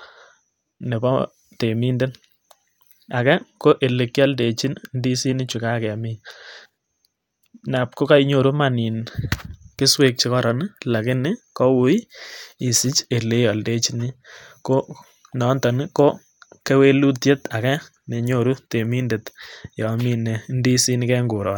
nebo teminendet. Age ko ole kioldechin indisinik chu kakemin nab kokoinyoru iman iih kesuek chekoron nii lakini koui isich ole ioldechinii ko nondon nii ko kwelutyet age nenyoru temindet yon mine indisink en koroni.